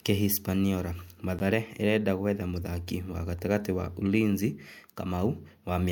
(Kĩhispaniora) Mathare ĩrenda gwetha mũthaki wa gatagatĩ wa Ulinzi Kamau, wa